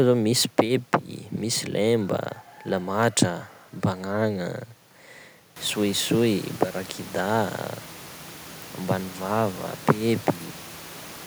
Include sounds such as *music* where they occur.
zao: misy pepy, misy laimba, *noise* lamatra, bagnagna, soisoy, barakidà, ambanivava, pepy.